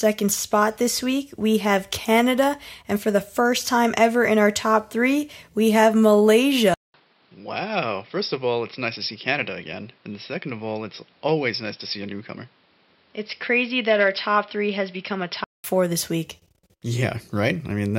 second spot this week, we have Canada, and for the first time ever in our top three, we have Malaysia. Wow. First of all, it's nice to see Canada again. And second of all, it's always nice to see a newcomer. It's crazy that our top three has become a top four this week. Yeah, right? I mean,